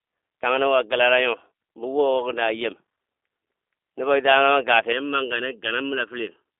tangəno woa galalanyo, bə wou na yem nəbɔ dam a gatəi nan mam gani a ganni a məla fəlen.